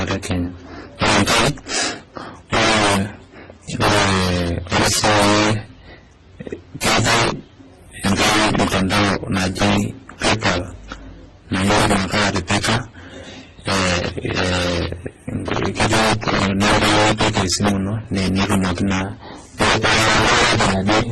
kenya ore enkae ore sininye keetae enkae mtaandao naji paypal e ketii nambai nipik esimu ino na eneponu ropiyani